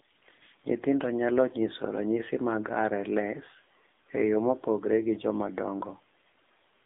Nyithindo nyalo nyiso ranyisi mag RLS e yo mopogore gi jomadongo.